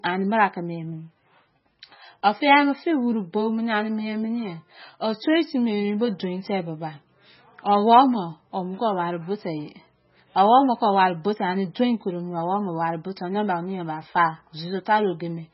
anẹ brakẹ mien mẹnẹ o fiai ọ mọ fe, wuru bọ anẹ mien mene o tẹ timi dein lo la owomọ ọmọ kpo ware te, owomo ke warẹ bọ time ane dein koro dẹ mẹ owọmo kẹ warẹ bọ dẹ yẹ anẹ ba mi yọụ ba fa suzu tarẹ ogẹ mẹ